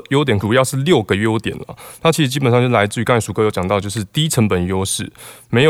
优点主要是六个优点了。那其实基本上就来自于刚才鼠哥有讲到，就是低成本优势，没有